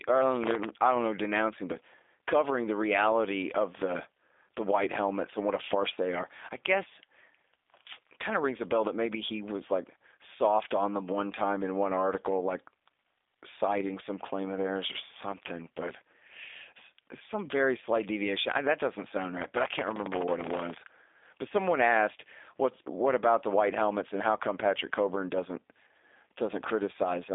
I don't, I don't know denouncing, but covering the reality of the the white helmets and what a farce they are. I guess kind of rings a bell that maybe he was like soft on them one time in one article, like citing some claim of theirs or something, but some very slight deviation. I, that doesn't sound right, but I can't remember what it was. But someone asked, "What what about the white helmets and how come Patrick Cockburn doesn't doesn't criticize them?"